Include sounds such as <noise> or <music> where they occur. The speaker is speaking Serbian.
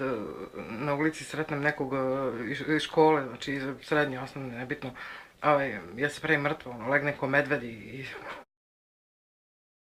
kada na ulici sretnem nekog e, iz škole, znači iz srednje, osnovne, nebitno, ovaj, ja se pravi mrtvo, ono, legne ko medved i, i <laughs> ostane tako na ulici